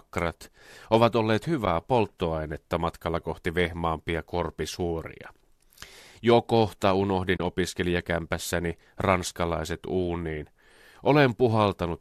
ovat olleet hyvää polttoainetta matkalla kohti vehmaampia korpisuoria. Jo kohta unohdin opiskelijakämpässäni ranskalaiset uuniin. Olen puhaltanut